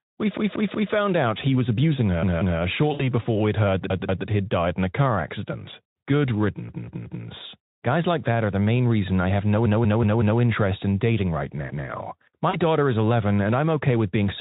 We found out he was abusing her shortly before we'd heard that he'd died in a car accident. Good riddance. Guys like that are the main reason I have no interest in dating right now. My daughter is 11, and I'm okay with being